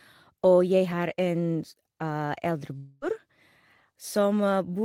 Og jeg har en s eldre bror som bo